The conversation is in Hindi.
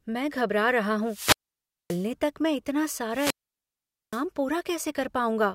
मैं घबरा रहा हूँ तक मैं इतना सारा पूरा कैसे कर पाऊंगा।